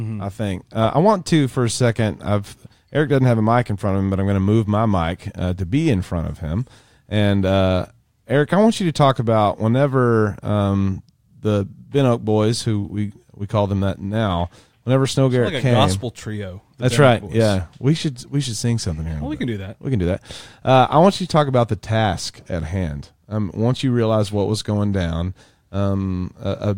Mm-hmm. I think uh, I want to for a second. I've Eric doesn't have a mic in front of him, but I'm going to move my mic uh, to be in front of him. And uh, Eric, I want you to talk about whenever um, the BentOak boys, who we we call them that now, whenever Snow it's Garrett like a came, gospel trio. That's ben right. Boys. Yeah, we should we should sing something here. Well, we can do that. We can do that. Uh, I want you to talk about the task at hand. Um, once you realize what was going down, um, a, a